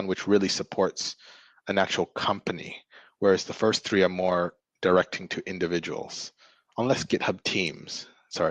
which really supports an actual company, whereas the first three are more directing to individuals, unless GitHub Teams. Sorry,